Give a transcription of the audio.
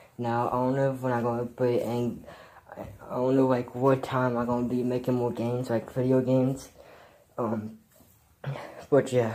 now. I don't know when I'm gonna put in. I don't know like what time I'm gonna be making more games, like video games. Um, but yeah,